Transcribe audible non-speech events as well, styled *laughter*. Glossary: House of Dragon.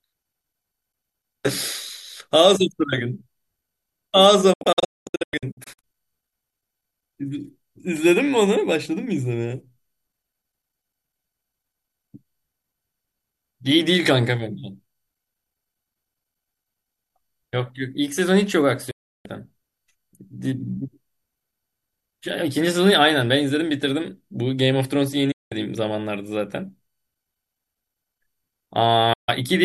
*laughs* House of Dragon. House of, House of Dragon. İz- İzledin mi onu? Başladın mı izlemeye? İyi değil kanka bence. Yok yok. İlk sezon hiç yok aksiyon zaten. Di- Ya, İkinci sezonu aynen ben izledim bitirdim. Bu Game of Thrones'u yeni izlediğim zamanlarda zaten. Aa, iki de